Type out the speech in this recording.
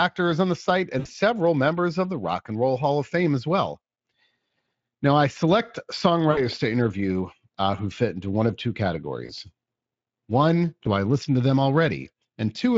actors on the site and several members of the Rock and Roll Hall of Fame as well. Now, I select songwriters to interview uh, who fit into one of two categories. One, do I listen to them already? And two,